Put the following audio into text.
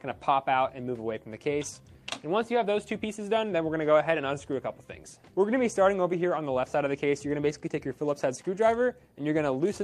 kind of pop out and move away from the case. And once you have those two pieces done, then we're gonna go ahead and unscrew a couple things. We're gonna be starting over here on the left side of the case. You're gonna basically take your Phillips head screwdriver and you're gonna loosen